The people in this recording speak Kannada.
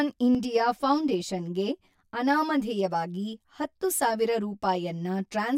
ಇಂಡಿಯಾ ಫೌ಼ಂಡೇಷನ್ ಗೆ ಅನಾಮಧೇಯವಾಗಿ ಹತ್ತು ಸಾವಿರ ರೂಪಾಯನ್ನ